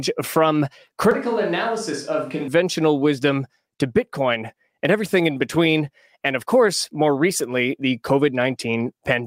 from critical analysis of conventional wisdom to Bitcoin and everything in between. And of course, more recently, the COVID 19